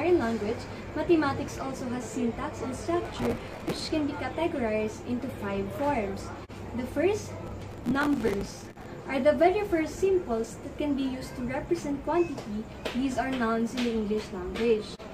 language, mathematics also has syntax and structure which can be categorized into five forms. The first, numbers, are the very first symbols that can be used to represent quantity. These are nouns in the English language.